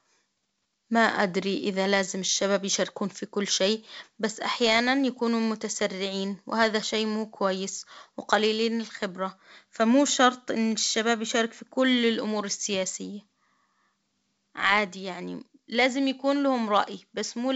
ما أدري إذا لازم الشباب يشاركون في كل شي، بس أحيانا يكونوا متسرعين، وهذا شي مو كويس، وقليلين الخبرة، فمو شرط إن الشباب يشارك في كل الأمور السياسية، عادي يعني لازم يكون لهم رأي بس مو